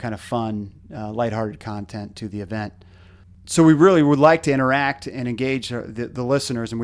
kind of fun, uh, lighthearted content to the event. So we really would like to interact and engage the, the listeners, and we